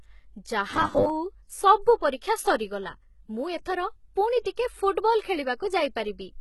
ଯାହା ହଉ ସବୁ ପରୀକ୍ଷା ସରିଗଲା, ମୁଁ ଏଥର ପୁଣି ଟିକେ ଫୁଟବଲ ଖେଳିବାକୁ ଯାଇପାରିବି